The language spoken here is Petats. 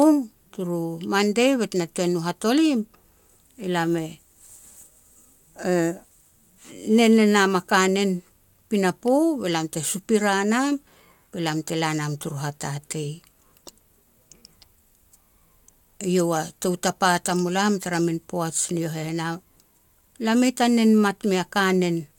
turu mandei bet na tuan no hatolim, elam e nen e nam a kanen pinapo be lam te supira nam be lam te la nam turu hatatei. Eiau a tou tapa tamulam tara min poaj ni yo heh, na lam mei ta nen mat mea kanen